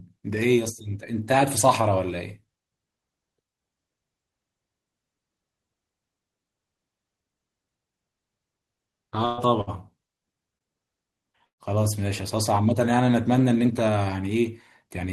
ده ايه يا اسطى انت انت قاعد في صحراء ولا ايه اه طبعا خلاص ماشي يا صاصة عامة يعني انا اتمنى ان انت يعني ايه يعني